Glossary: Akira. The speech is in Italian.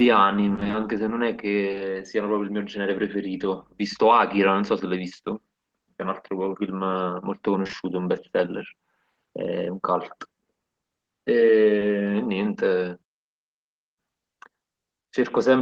di anime, anche se non è che siano proprio il mio genere preferito. Ho visto Akira, non so se l'hai visto, che è un altro film molto conosciuto, un bestseller, è un cult. E niente. Cerco sempre